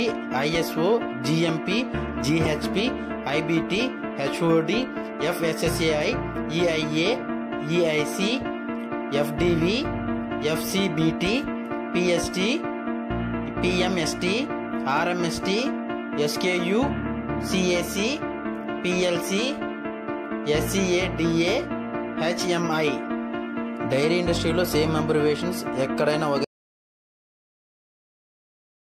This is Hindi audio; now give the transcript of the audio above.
ISO GMP GHP IBT HOD FSSAI EIA EIC FDV FCBT PST PMST RMST SKU CAC PLC SCADA HMI dairy ఇండస్ట్రీలో సేమ్ అబ్రివేషన్స్ ఎక్కడైనా ఒకేలా